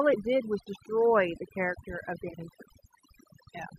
it did was destroy the character of Danny for me. Yeah.